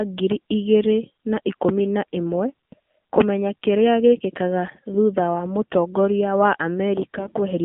ngiri igĩrĩ na ikũmi na ĩmweKũmenya kĩrĩa gĩkĩkaga thutha wa mũtongoria wa Amerika kũeherio